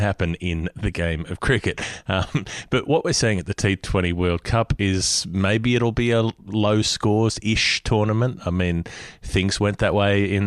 happen in the game of cricket. Um, but what we're seeing at the T20 World Cup is maybe it'll be a low scores ish tournament. I mean, things went that way in